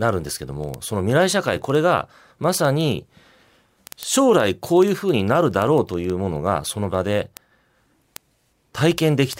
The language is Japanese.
なるんですけども、その未来社会、これがまさに将来こういう風になるだろうというものがその場で体験できた